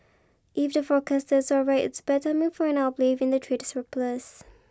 if the forecasters are right it's bad timing for an uplift in the trade surplus